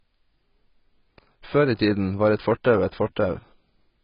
Før i tiden var et fortau et fortau.